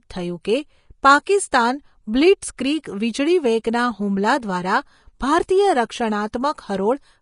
થયું કે પાકિસ્તાન બ્લિટ્ઝક્રિગ વીજળીવેગના હુમલા દ્વારા ભારતીય રક્ષણાત્મક હરોળ